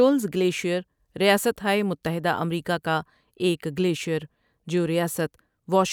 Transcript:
شؤلز glacier ریاست ہائے متحدہ امریکا کا ایک گلیشیر جو ریاست